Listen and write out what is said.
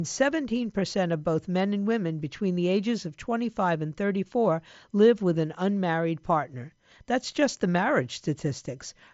17% of both men and women between the ages of 25 and 34 live with an unmarried partner. That's just the marriage statistics.